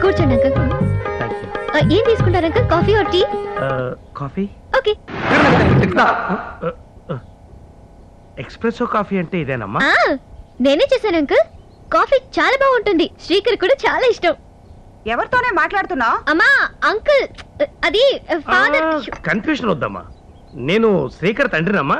కూర్చోండి ఏం తీసుకుంటారు coffee or tea coffee okay espresso coffee అంటే ఇదేనమ్మా నేనే చేశాను కాఫీ చాలా బాగుంటుంది శ్రీకర్ కూడా చాలా ఇష్టం ఎవరితోనే మాట్లాడుతున్నావు అమ్మా అంకుల్ అది ఫాదర్ కన్ఫ్యూషన్ వద్దమ్మా నేను శ్రీకర్ తండ్రినమ్మా